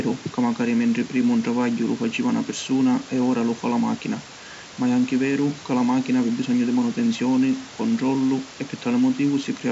ca macari mentri primu un travagghiu lu faciva na pirsuna e ora lu fa la machina, ma è anchi veru ca la machina havi bisognu di manutenzioni, controllu e pi tali motivu si creanu